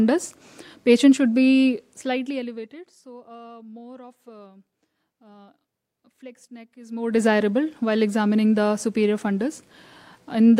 fundus, patient should be slightly elevated, so more of flexed neck is more desirable while examining the superior fundus. In